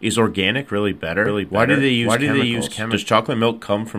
Is organic really better? Why do they use chemicals? Does chocolate milk come from